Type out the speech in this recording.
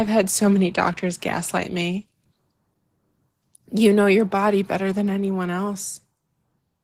had so many doctors gaslight me. You know your body better than anyone else.